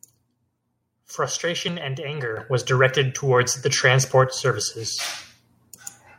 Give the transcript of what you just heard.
Frustration and anger was directed towards the transport services.